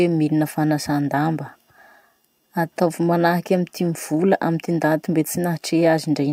milina fanasan-damba? Ataovy manahaky amy ty mivola amy ty ndaty mbo tsy nahatrea ndre